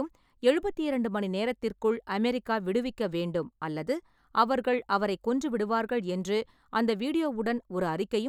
எழுபத்தி இரண்டு மணிநேரத்திற்குள் அமெரிக்கா விடுவிக்க வேண்டும் அல்லது அவர்கள் அவரைக் கொன்றுவிடுவார்கள் என்று அந்த வீடியோவுடன் ஒரு அறிக்கையும்